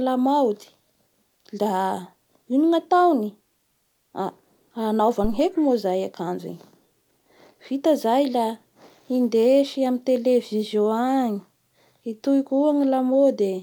da ino gnataony a-anaovany heky moa zay i ankanjo igny vita zay la indesy amin'ny toy koa ny lamode